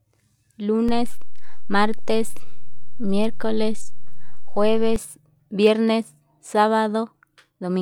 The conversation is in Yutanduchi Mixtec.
Lunes, martes, miercoles, jueves, viernes, sabado,